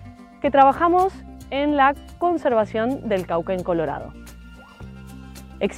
que trabajamos en la conservación del Cauquén Colorado.